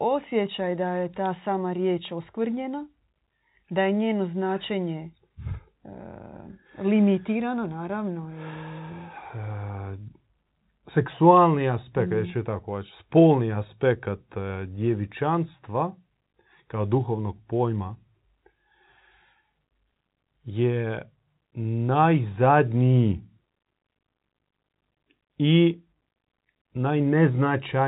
osjećaj da je ta sama riječ oskvrnjena, da je njeno značenje e, limitirano, naravno. E, seksualni aspekt, mm. je tako, znači, spolni aspekt e, djevičanstva kao duhovnog pojma je najzadniji i najneznačajniji.